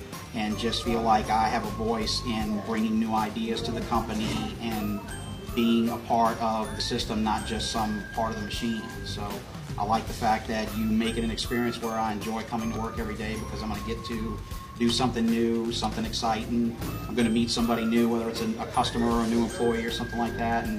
and just feel like I have a voice in bringing new ideas to the company and being a part of the system, not just some part of the machine. So I like the fact that you make it an experience where I enjoy coming to work every day because I'm going to get to do something new, something exciting. I'm going to meet somebody new, whether it's a, customer or a new employee or something like that. And